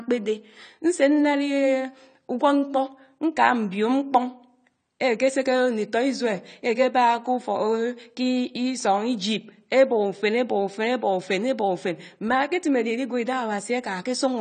ade. Nse dàd ehn uwod mkpó nka mbio mkpoñ eke seke nditó Israel eke bagha k'ufok k'isong Egypt ebó ufen, ebó ufen, ebó ufen, ebó ufen maa ake timme akem ini se awasi aka ke sioño